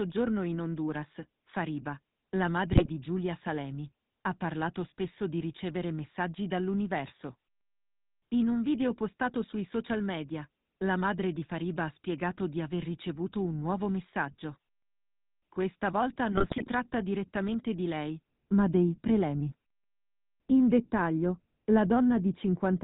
soggiorno in Honduras, Fariba, la madre di Giulia Salemi, ha parlato spesso di ricevere messaggi dall'universo. In un video postato sui social media, la madre di Fariba ha spiegato di aver ricevuto un nuovo messaggio. Questa volta non si tratta direttamente di lei, ma dei prelemi. In dettaglio, la donna di 59